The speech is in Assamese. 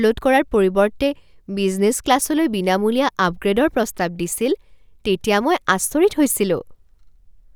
অফলোড কৰাৰ পৰিৱৰ্তে বিজনেছ ক্লাছলৈ বিনামূলীয়া আপগ্ৰে'ডৰ প্ৰস্তাৱ দিছিল তেতিয়া মই আচৰিত হৈছিলোঁ।